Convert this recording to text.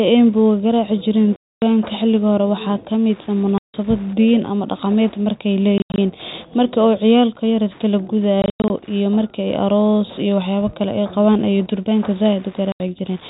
Embu-ga garaaci jireen durbaanka xilligi hore , waxa kamid ah xiliga munsabad diin ama dhaqameed markey leyihiin .Marka oo ciyalka yaryarka la gudaayo iyo marka aroos iyo waxyaaba kale ay qawaan ayaa durbaanka zaaid u garaaci jireen